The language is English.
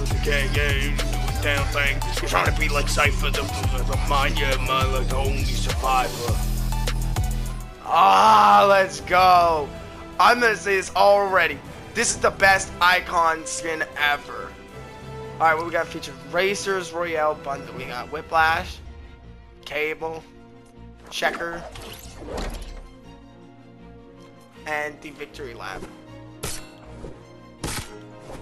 gang, bang, Trying to be like Sypher, the, mind, yeah, man, like only survivor. Ah, let's go. I'm gonna say this already. This is the best icon skin ever. Alright, what we got featured Racers Royale Bundle. We got Whiplash, Cable, Checker, and the victory lap.